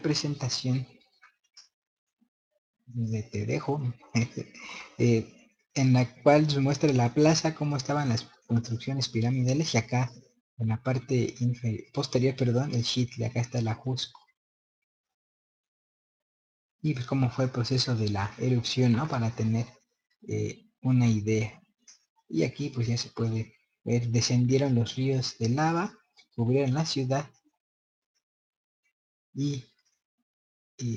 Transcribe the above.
representación te dejo este, eh, en la cual se muestra la plaza, cómo estaban las construcciones piramidales y acá en la parte posterior, perdón, el Shitle, acá está la Jusco. Y pues cómo fue el proceso de la erupción, ¿no? Para tener eh, una idea. Y aquí pues ya se puede ver, descendieron los ríos de lava, cubrieron la ciudad y